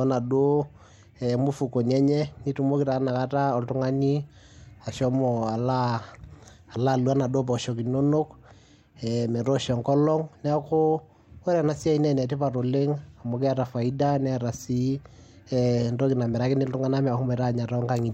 naduo mufukoni enye nitumoki taa inakata oltung'ani ashomo alo aa alo alua inaduo pooshok inonok ee metoosho enkolong'. Neeku ore ena siai nee ene tipat oleng' amu keeta faida, neeta sii ee entoki namirakini iltung'anak meshomoita aanya too nkang'itie.